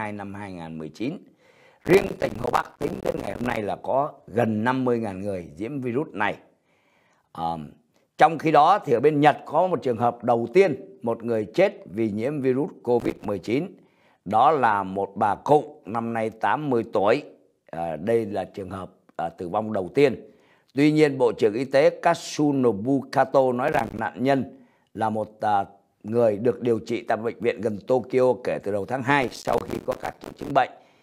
năm 2019. Riêng tỉnh Hồ Bắc tính đến ngày hôm nay là có gần 50.000 người nhiễm virus này. Um, trong khi đó thì ở bên Nhật có một trường hợp đầu tiên một người chết vì nhiễm virus COVID-19. Đó là một bà cụ năm nay 80 tuổi. À, đây là trường hợp à, tử vong đầu tiên. Tuy nhiên Bộ trưởng Y tế Katsunobu Kato nói rằng nạn nhân là một à, người được điều trị tại bệnh viện gần Tokyo kể từ đầu tháng 2 sau khi có các triệu chứng bệnh